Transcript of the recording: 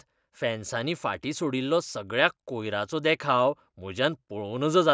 फॅन्सानी फाटीं सोडिल्लो सगळ्या कोयराचो देखाव म्हज्यान पळंव नज जालो.